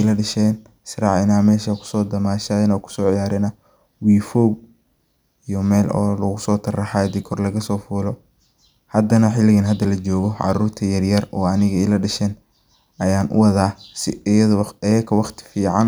ila dhasheen israceynaa ,mesha ayaan kusoo damashadeynaa kusoo ciyareynaa, wiifoow iyo meel oo lagusoo taraxayo inti kor lagasoo fuulo. Haddana xiligan hadda la joogo caruurta yaryar oo aniga ila dhasheen ayaan u wadaa si ayada ,ayaka waqti fiican